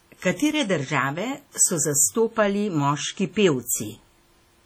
Katere države so zastopali moški pevci?